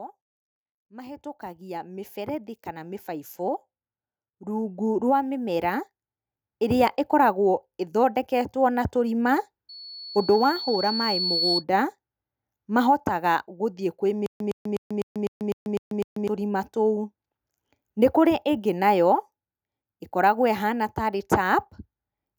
mahetũkagia mĩberethi kana mĩbaibũ rungu rwa mĩmera, ĩrĩa ĩkoragwo ĩthondeketwo na tũrima, ũndũ wa hũra maaĩ mũgũnda, mahotaga gũthiĩ kwĩ tũrima tũu. Nĩ kũrĩ na ĩngĩ nayo ĩkoragwo ĩhana tarĩ tap